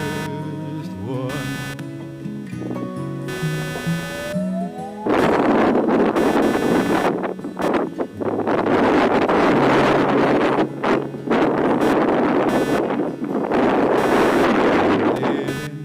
cursed one.